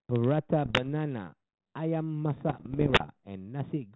Prata Banana Ayam Masak Merah and Nasi